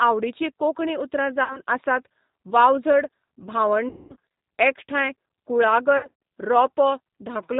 आवडीचीं कोंकणी उतरां जावन आसात वावझड भावंडा एकठांय कुळागर रोंपो धाकलो